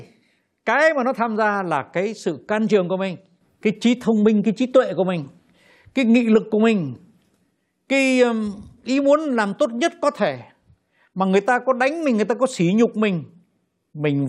Cái mà nó tham gia là cái sự can trường của mình, cái trí thông minh, cái trí tuệ của mình, cái nghị lực của mình, cái ý muốn làm tốt nhất có thể mà người ta có đánh mình người ta có sỉ nhục mình mình